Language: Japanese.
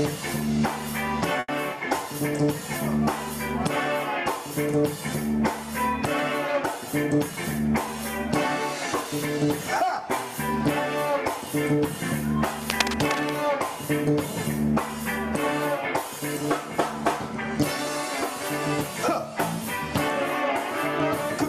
Thank you.